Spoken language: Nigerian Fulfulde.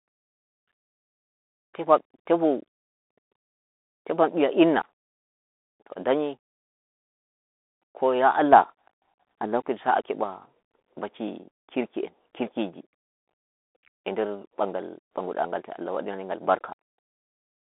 tefa tefuu teefan mbiya inna to o danyi ko, ya Allah, Allah hokku en sa'a ke baa bacci kirki en kirkiji e nder mɓangal mbaguda ngak to Allah wadani ngal barka.